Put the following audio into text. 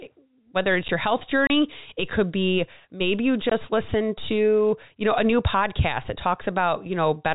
Whether it's your health journey, it could be maybe you just listen to, you know, a new podcast that talks about, you know, better